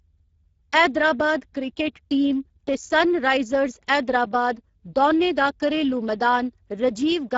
Hyderabad cricket team ते Sunrisers Hyderabad दौनें दा घरेलू मदान राजीव